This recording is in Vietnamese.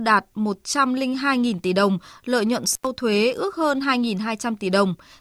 đạt 102.000 tỷ đồng, lợi nhuận sau thuế ước hơn 2.200 tỷ đồng.